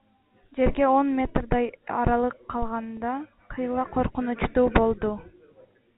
Жерге он метрдей аралык калганда кыйла коркунучтуу болду.